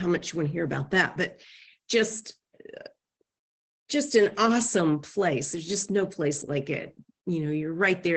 how much you want to hear about that, but just just an awesome place. There's just no place like it. You know, you're right there